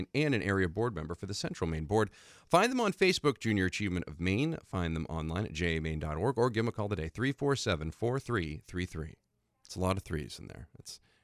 and an area board member for the Central Maine Board. Find them on Facebook, Junior Achievement of Maine. Find them online at jamaine.org or give them a call today, 347 4333. It's a lot of threes in there. It's